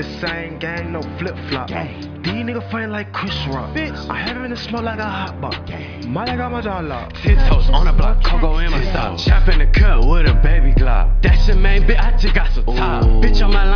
the same gang, no flip flop. These niggas fighting like Chris Rock. Bitch, I have him in the smoke like a hot box. My leg got my jaw locked. Tiptoes on the block, cocoa in my sock. Chopping the cup your main bitch, I just got some top. Ooh. Bitch on my